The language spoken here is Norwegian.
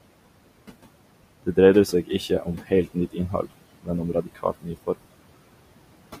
Det dreidde seg ikkje om heilt nytt innhald , men om radikalt ny form.